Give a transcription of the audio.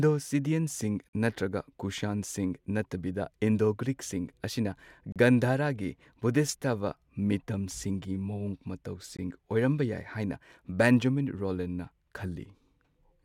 ꯁꯤꯗꯤꯌꯟꯁꯤꯡ ꯅꯠꯇ꯭ꯔꯒ ꯀꯨꯁꯥꯟꯁꯤꯡ ꯅꯠꯇꯕꯤꯗ ꯏꯟꯗꯣ ꯒ꯭ꯔꯤꯛꯁꯤꯡ ꯑꯁꯤꯅ ꯒꯟꯙꯥꯔꯥꯒꯤ ꯕꯣꯙꯤꯁꯠꯇꯕ ꯃꯤꯇꯝꯁꯤꯡꯒꯤ ꯃꯋꯣꯡ ꯃꯇꯧꯁꯤꯡ ꯑꯣꯏꯔꯝꯕ ꯌꯥꯏ ꯍꯥꯏꯅ ꯕꯦꯟꯖꯥꯃꯤꯟ ꯔꯣꯂꯥꯟꯅ ꯈꯜꯂꯤ꯫